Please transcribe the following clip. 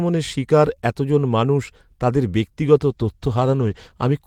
আক্রমণের শিকার এতজন মানুষ তাঁদের ব্যক্তিগত তথ্য হারানোয় আমি